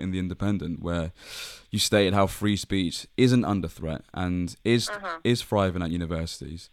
in the Independent, where you stated how free speech isn't under threat and is uh-huh. is thriving at universities.